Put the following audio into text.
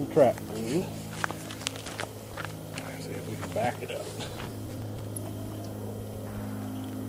the track moves. See if we can back it up.